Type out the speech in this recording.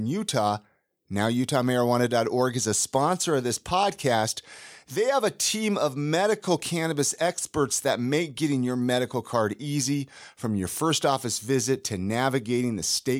in Utah. Now, utahmarijuana.org is a sponsor of this podcast. They have a team of medical cannabis experts that make getting your medical card easy from your first office visit to navigating the state